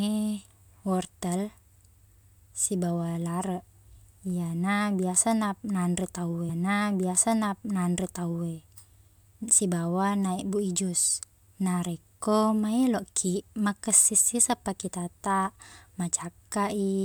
wortel sibawa lareq iyana biasanna na anre tau e sibawa naibbu i jus narekko maelokki makessing siseng pakkitattaq macakka i